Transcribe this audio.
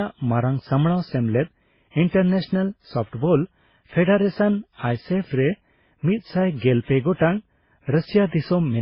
ᱢᱟᱨᱟᱝ ᱥᱟᱢᱲᱟᱣ ᱥᱮᱢᱞᱮᱫ, ᱤᱱᱴᱟᱨᱱᱮᱥᱱᱟᱞ ᱥᱚᱯᱷᱴᱵᱚᱞ ᱯᱷᱮᱰᱟᱨᱮᱥᱚᱱ ᱟᱭᱮᱥᱮᱯᱷ ᱼ ᱨᱮ ᱢᱤᱛᱥᱟᱭ ᱜᱮᱞ ᱯᱮ ᱜᱚᱴᱟᱝ ᱨᱟᱹᱥᱤᱭᱟᱹ ᱫᱤᱥᱚᱢ